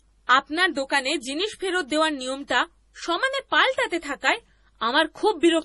আপনার দোকানে জিনিস ফেরত দেওয়ার নিয়মটা সমানে পাল্টাতে থাকায় আমার খুব বিরক্ত